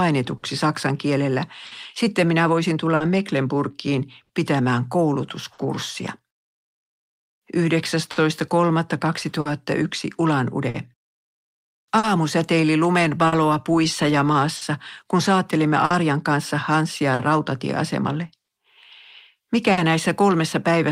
painetuksi saksan kielellä. Sitten minä voisin tulla Mecklenburgiin pitämään koulutuskurssia. 19.3.2001 Ulan Ude. Aamu säteili lumen valoa puissa ja maassa, kun saattelimme Arjan kanssa Hansia rautatieasemalle. Mikä näissä kolmessa päivässä